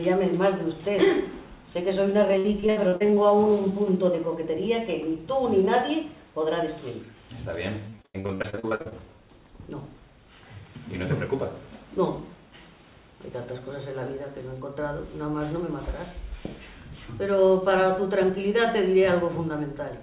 llames más de usted. Sé que soy una reliquia, pero tengo aún un punto de coquetería que ni tú ni nadie podrá destruir. Está bien. ¿Encontraste a tu gato? No. ¿Y no te preocupa? No. Hay tantas cosas en la vida que no he encontrado. Nada más no me matará. Pero para tu tranquilidad te diré algo fundamental.